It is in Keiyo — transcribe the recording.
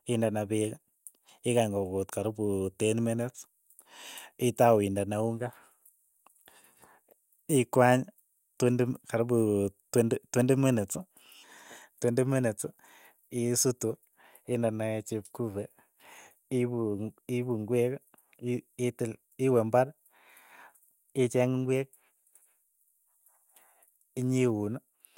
indene peek, ikany kokuut karipu ten minits, itau indene unga, ikwany twendi min karibu twendi twendi minits, twendi minits, iisuti, indene chepkube, iipu iipu ng'week, ii- iitil. iwe imbar, icheeng ing'wek, inyiuun,